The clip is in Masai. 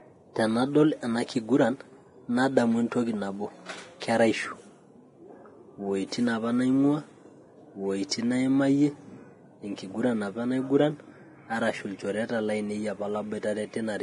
Tenadol ena kiguran, nadamu entoki nabo keraisho, uweujitin apa naing'uaa, ewujitin naimayie, enkiguran apa naiguran arashu ilchoreita laainei apaa laboitare teina